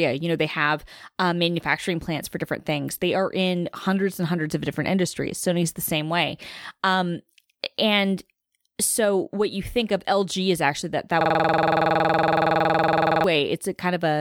You know, they have uh, manufacturing plants for different things. They are in hundreds and hundreds of different industries. Sony's the same way. Um, and so what you think of LG is actually that that way, it's a kind of a